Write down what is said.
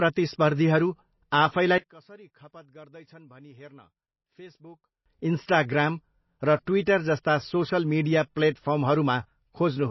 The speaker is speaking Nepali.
प्रतिस्पर्धीहरू आफैलाई कसरी खपत गर्दैछन् भनी हेर्न फेसबुक, इन्स्टाग्राम र ट्विटर जस्ता सोसल मिडिया प्लेटफर्महरूमा खोज्नुहोस्।